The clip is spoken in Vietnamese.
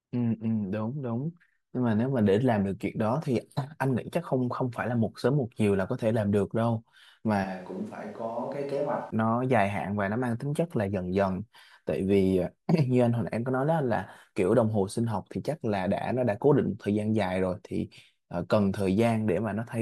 Ừ, ừ, đúng đúng nhưng mà nếu mà để làm được chuyện đó thì anh nghĩ chắc không không phải là một sớm một chiều là có thể làm được đâu mà cũng phải có cái kế hoạch nó dài hạn và nó mang tính chất là dần dần tại vì như anh hồi nãy em có nói đó là kiểu đồng hồ sinh học thì chắc là đã nó đã cố định một thời gian dài rồi thì ờ, cần thời gian để mà nó thay